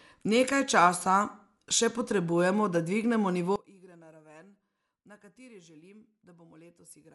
Nekaj časa še potrebujemo, da dvignemo nivo igre na raven, na kateri želim, da bomo letos